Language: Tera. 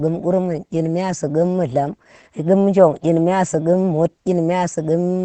khum qurmu, kyi myiyasi khum mudlam, kyi myiyasi khum jog, kyi myiyasi khum muti, kyi